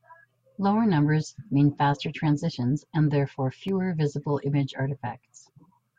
Lower numbers mean faster transitions and therefore fewer visible image artifacts.